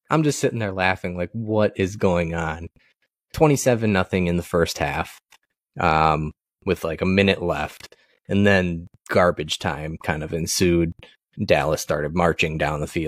I'm just sitting there laughing, like, what is going on? 27 nothing in the first half, um, with like a minute left. And then garbage time kind of ensued. Dallas started marching down the field,